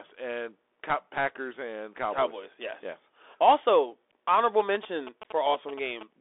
and Co- Packers and Cowboys. Cowboys. Yes. Yes. Also, honorable mention for awesome game,